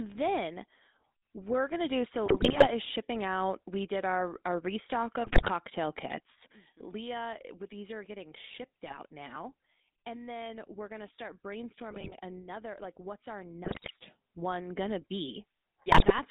then we're going to do so leah is shipping out we did our, our restock of the cocktail kits mm-hmm. leah these are getting shipped out now and then we're going to start brainstorming another like what's our next one going to be Yes. That's